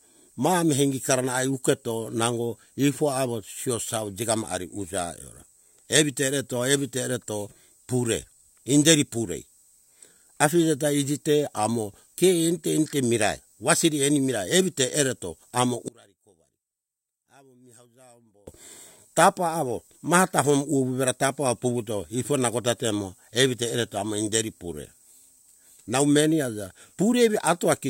maha mengi tara na iu keto nango ifo awo sino sau jigama ari kuza eora evite eveto - evite ereto pure indiri purei afije ta iji te amo ke ente - ente mirai wasiri eni mirai evite ereto amo urari kouari awo mizau zau umbo tapa awo mata hombu uwewera tapa apuvuto ifo nangota temo evite ereto amo inderi pure nau meni aza pure evi atoa